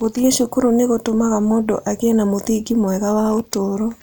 Gũthiĩ cukuru nĩ gũtũmaga mũndũ agĩe na mũthingi mwega wa ũtũũro.